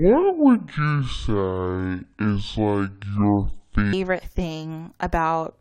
What would you say is like your favorite thing about